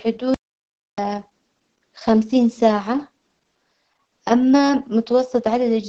بحدود خمسين ساعة، أما متوسط عدد الإج-